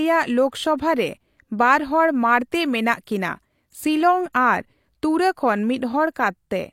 ᱨᱮᱭᱟᱜ ᱞᱳᱠᱥᱚᱵᱷᱟ ᱨᱮ ᱵᱟᱨᱦᱚᱲ ᱢᱟᱬᱛᱮ ᱢᱮᱱᱟᱜ ᱠᱤᱱᱟᱹ, ᱥᱤᱞᱚᱝ ᱟᱨ ᱛᱩᱨᱟᱹ ᱠᱷᱚᱱ ᱢᱤᱫᱦᱚᱲ ᱠᱟᱛᱮ ᱾